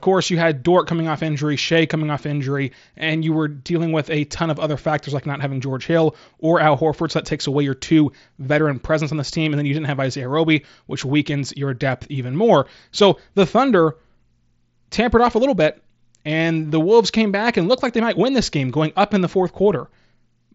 course, you had Dort coming off injury, Shai coming off injury, and you were dealing with a ton of other factors like not having George Hill or Al Horford. So that takes away your two veteran presence on this team. And then you didn't have Isaiah Roby, which weakens your depth even more. So the Thunder tampered off a little bit, and the Wolves came back and looked like they might win this game going up in the fourth quarter.